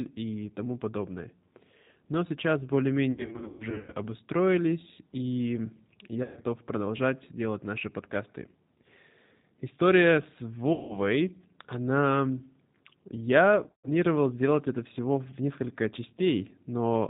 и тому подобное. Но сейчас более-менее мы уже обустроились, и я готов продолжать делать наши подкасты. История с Вовой, она... Я планировал сделать это всего в несколько частей, но